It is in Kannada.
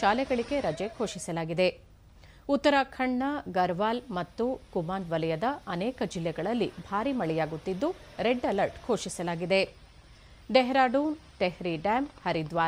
ಶಾಲೆಗಳಿಗೆ ರಜೆ ಘೋಷಿಸಲಾಗಿದೆ ಉತ್ತರಾಖಂಡ್ನ ಗರ್ವಾಲ್ ಮತ್ತು ಕುಮಾನ್ ವಲಯದ ಅನೇಕ ಜಿಲ್ಲೆಗಳಲ್ಲಿ ಭಾರೀ ಮಳೆಯಾಗುತ್ತಿದ್ದು ರೆಡ್ ಅಲರ್ಟ್ ಘೋಷಿಸಲಾಗಿದೆ ಡೆಹ್ರಾಡೂನ್ ಟೆಹ್ರಿ ಡ್ಯಾಂ ಹರಿದ್ವಾರ